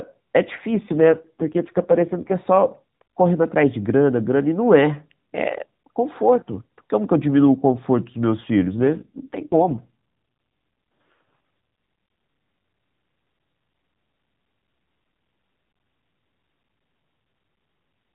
é difícil, né? Porque fica parecendo que é só correndo atrás de grana, grana, e não é. É conforto. Como que eu diminuo o conforto dos meus filhos, né? Não tem como.